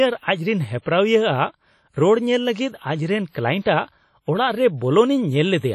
ᱟᱡᱨᱮᱱ ᱦᱮᱯᱨᱟᱣᱤᱭᱟᱹ ᱟᱜ ᱨᱚᱲ ᱧᱮᱞ ᱞᱟᱹᱜᱤᱫ ᱟᱡᱨᱮᱱ ᱠᱞᱟᱭᱮᱱᱴᱟᱜ ᱚᱲᱟᱜ ᱨᱮ ᱵᱚᱞᱚᱜ ᱤᱧ ᱧᱮᱞ ᱞᱮᱫᱮᱭᱟ